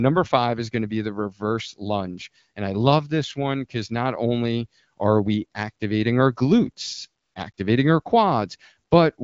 number five is going to be the reverse lunge, and I love this one because not only are we activating our glutes, activating our quads, but